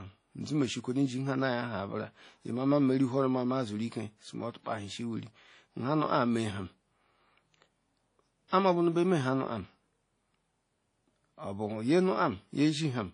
nzim moshukwle nzim nha ne hi a ya nbura nyemema nrz rzharuma zwdce ke nra tukpa ahu shiewwri nha nu ah meaham amebo ba menha nuam oba nye nu ham nye ham